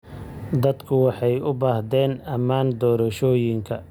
Dadku waxay u baahdeen ammaan doorashooyinka.